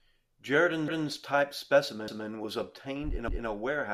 Jerdon's type specimen was obtained in a warehouse